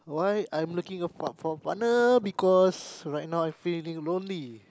why I'm looking a for a partner because right now I feeling lonely